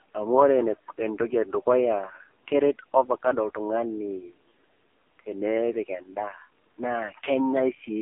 amu ore entoki e dukuya keret ovakado oltung'ani tenepik endaa na kenyai sii